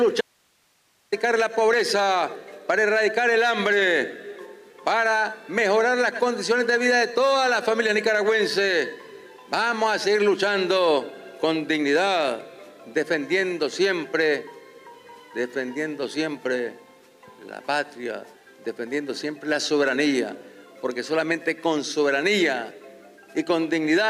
luchando erradicar la pobreza, para erradicar el hambre, para mejorar las condiciones de vida de toda la familia nicaragüense. Vamos a seguir luchando con dignidad, defendiendo siempre, defendiendo siempre la patria, defendiendo siempre la soberanía, porque solamente con soberanía y con dignidad,